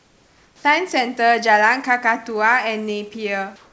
Science Centre Jalan Kakatua and Napier